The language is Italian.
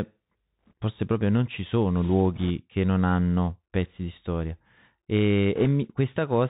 forse proprio non ci sono luoghi che non hanno pezzi di storia. E, e mi, questa cosa